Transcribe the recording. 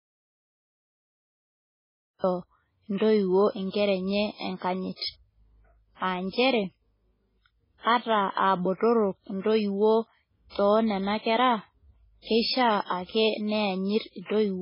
intoiwuo inkera enye enkanyit aa nchere ata aa botorok intoiwuo toonena kera keishiaa ake nianyit intopiwuo